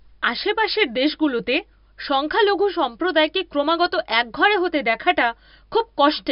আশেপাশের দেশগুলোতে সংখ্যালঘু সম্প্রদায়কে ক্রমাগত একঘরে হতে দেখাটা খুব কষ্টের।